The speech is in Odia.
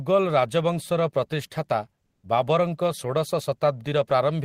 ମୋଗଲ ରାଜବଂଶର ପ୍ରତିଷ୍ଠାତା ବାବରଙ୍କ ଷୋଡଶ ଶତାବ୍ଦୀର ପ୍ରାରମ୍ଭିକ